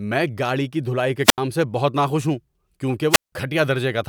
میں گاڑی کی دھلائی کے کام سے بہت ناخوش ہوں کیونکہ گھٹیا درجے کا